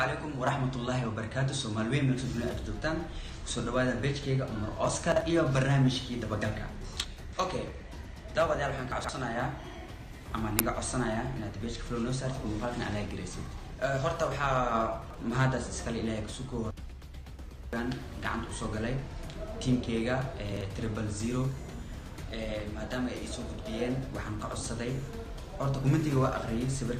calaykum waraxmatullaahi wabarakaatu soomaal weyn dunia aad joogtaan kusoo dhawaada beejkayga cumar oscar iyo barnaamijkii dabagalka okay daawadayaal waxaan ka codsanayaa ama niga codsanayaa inaad bejka flow noo saartid oo muuqaalkan alaga garaysid eh, horta waxaa mahaddaas iskale ilaahay kasukoo gacanta usoo galay tiimkeyga eh, triple zero eh, maadaama ay soo gudbiyeen waxaan ka codsaday horta kumentiga waa akriyay sawirka